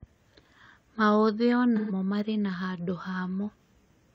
Maũthĩ o namo marĩ na handũ hamo